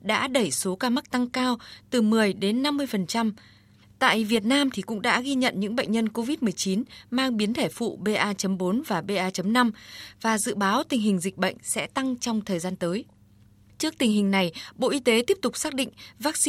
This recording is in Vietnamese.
đã đẩy số ca mắc tăng cao từ 10 đến 50%. Tại Việt Nam thì cũng đã ghi nhận những bệnh nhân COVID-19 mang biến thể phụ BA.4 và BA.5 và dự báo tình hình dịch bệnh sẽ tăng trong thời gian tới. Trước tình hình này, Bộ Y tế tiếp tục xác định vaccine